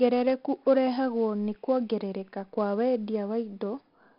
Wongerereku ũrehagwo nĩ kuongerereka kwa wendia wa indo